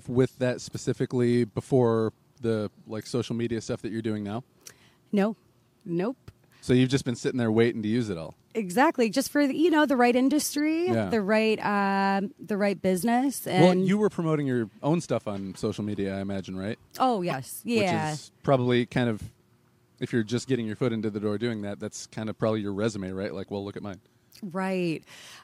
with that specifically before the like social media stuff that you're doing now? No, nope. So you've just been sitting there waiting to use it all. Exactly, just for the, you know the right industry, yeah. the right uh, the right business. And well, you were promoting your own stuff on social media, I imagine, right? Oh yes, yeah. Which is probably kind of if you're just getting your foot into the door doing that, that's kind of probably your resume, right? Like, well, look at mine. Right.